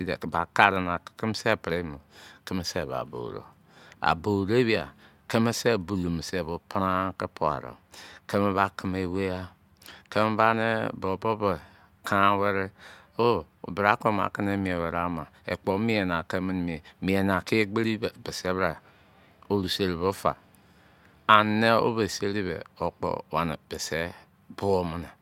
ya by kare na keme se pre mene keme se ba bode. A bo de bia keme se bolomu ke pran ke pai de keme ba keme weiya keme ba ne bobo bo kan were oh bra ka mo ke ne mien were a ba ekpo mu mien na keme ne mien na ke egberi be mise bra oru seri kpo fa ane o be seri be okpo gba ne pese bo mene